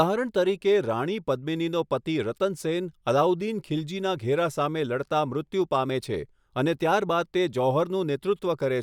ઉદાહરણ તરીકે, રાણી પદ્મિનીનો પતિ રતન સેન અલાઉદ્દીન ખલજીના ઘેરા સામે લડતા મૃત્યુ પામે છે, અને ત્યાર બાદ તે જૌહરનું નેતૃત્વ કરે